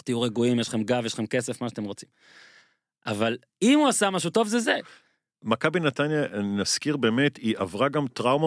תהיו רגועים, יש לכם גב, יש לכם כסף, מה שאתם רוצים. אבל אם הוא עשה משהו טוב זה זה. מכבי נתניה, נזכיר באמת, היא עברה גם טראומה